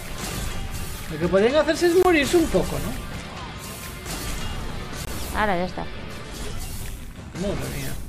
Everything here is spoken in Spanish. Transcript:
Lo que podrían hacerse es morirse un poco, ¿no? Ahora ya está. Madre mía.